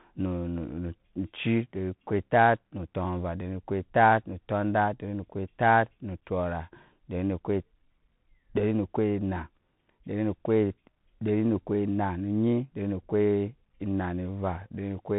deri nu ekyetat nu. tunva deri nu ekyetat nu. tundat deri nu ekyetat nu. ekyɔra deri nu deri nuekyenna deri nu ekye deri nu ekyenna nu enyi ekye deri nu ekyenna nu enva ekye deri nu